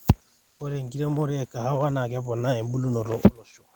ore enkiremoto e kahawa naa keponaa umbulunoto olosho